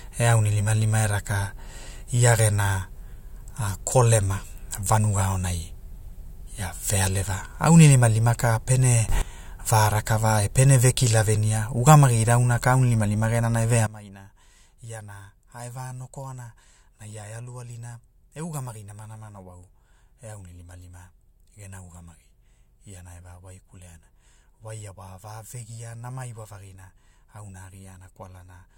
E anilimalima e raka, ia gena, kolema, vanuga aonai, ia vealeva, aunilimalima ka pene, va rakava e pene vekila venia ugamagi irauna ka aunilimalima genana veamina, iana ai e va nokoana, na ia e alu alina, e ugamagi namanamana wau, e aunilimalima, gena ugamagi, iana e va wa, kaleana, waia wa a va vegia nama iwa vagina auna a giana kwalana,